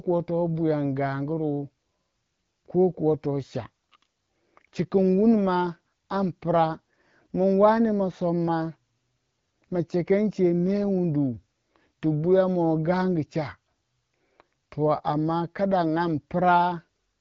toh buyan gangu ko toh cha chika in wuni angi impira mun to am man ma soma ma chekan chei me wundu ti buya mah gangu chan